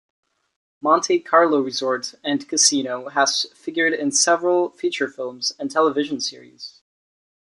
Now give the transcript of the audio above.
Monte Carlo Resort and Casino has figured in several feature films and television series.